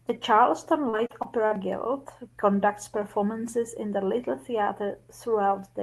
The Charleston Light Opera Guild conducts performances in the Little Theater throughout the